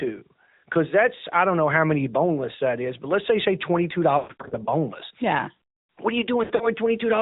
too because that's I don't know how many boneless that is, but let's say say twenty two dollars worth of boneless. Yeah. What are you doing throwing twenty two dollars